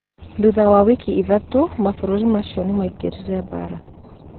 Thutha wa wiki ithatũ, mabũrũri maciũ nimaingĩrĩre baraa.